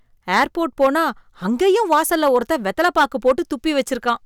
Airport போனா அங்கேயும் வாசல்ல ஒருத்தன் வெத்தல பாக்கு போட்டு துப்பி வெச்சிருக்கான்.